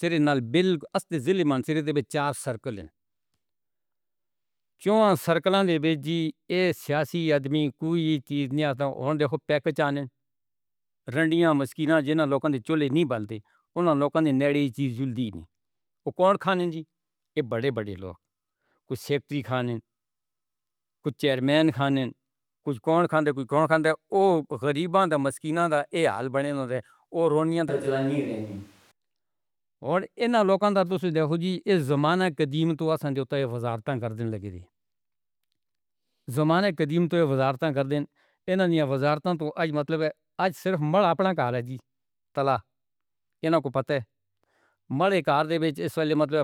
مانسروار نے بالکل اصل دل مان کر چار سرکل ہے۔ چار سرکل لے کے جی اے سیاسی۔ آدمی کوئی چیز نہیں۔ صاحب اونڈیا کو پیک چاہنے۔ انیا مستی نہ جناب۔ لوکھاند چولھے نہیں بنݗے۔ انہاں نے لوکاں نے نردھیتا جھلسی نہیں، کون کھانے جی وڈے وڈے لوک۔ کجھ شیخپوری کھانے کو چیئرمین کھانے کو کھانے کو کھانے کو غریباں مُسکورا ہے۔ ہلچل نہیں رہندی۔ ایں لوکاں۔ ݙیکھو جی زمانہ۔ قدیم تاں اساں وزیارتہ کر ݙینہہ لگے ہن۔ زمانہ قدیم توں وزیارتہ کر ݙینہہ اینا ݙتّا۔ وزیارتہ توں مطلب ہے آج صرف اپنا گھر ہے جی طلاق۔ ان کو پتہ ہے۔ مالکار دے وچ اینویں والے